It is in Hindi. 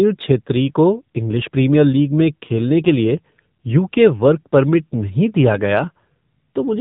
छेत्री को इंग्लिश प्रीमियर लीग में खेलने के लिए यू.के. वर्क परमिट नहीं दिया गया तो मुझे